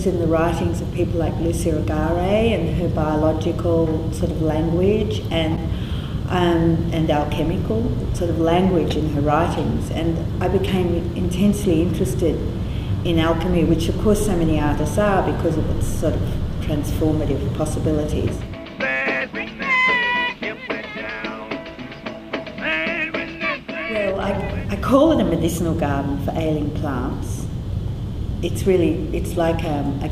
in the writings of people like Luce Irigaray and her biological sort of language and um, and alchemical sort of language in her writings. And I became intensely interested in alchemy, which of course so many artists are because of its sort of transformative possibilities. Well, I, I call it a medicinal garden for ailing plants. It's really, it's like a, um, a